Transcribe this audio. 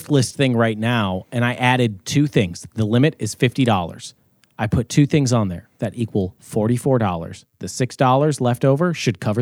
list thing right now, and I added two things. The limit is fifty dollars. I put two things on there that equal $44. The $6 left over should cover